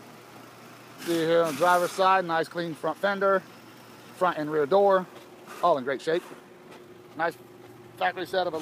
See here on the driver's side, nice clean front fender, front and rear door, all in great shape. Nice factory set of a,